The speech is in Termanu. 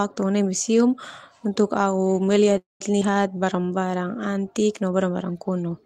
waktu nai museum untuk au melihat batang antik no barang kuno